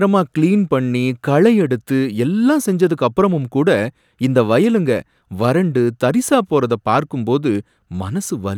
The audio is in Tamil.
நேரமா கிளீன் பண்ணி களையெடுத்து எல்லாம் செஞ்சதுக்கு அப்பறமும் கூட இந்த வயலுங்க வறண்டு தரிசா போறதப் பார்க்கும்போது மனசு